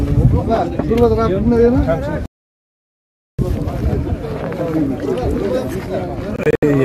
ey